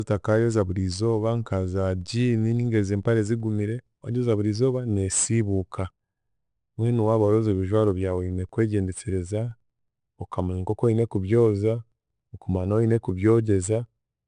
zootakaayoza burizooba nka za geen ninga ezi mpare zigumire wagyoza burizooba neesiibuuka, mbwenu waaba orooza ebijwaro byawe, oine kwegyendeseraza okamanya nk'oku oine kubyoza, kumanya n'ahu oine kubyogyeza,